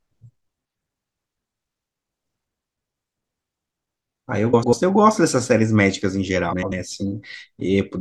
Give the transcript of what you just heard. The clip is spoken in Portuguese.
Ah, eu gosto, eu gosto dessas séries médicas em geral, né? Assim, e é por